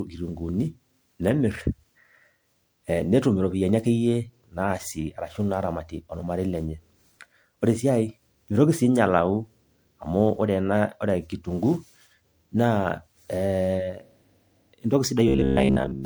kitunkuuni, nemir, netum iropiyiani akeyie naasie arashu naramatie ormarei lenye. Ore si ai, mitoki sinye alau, amu ore ena, ore kitunkuu, naa eh entoki sidai oleng nai na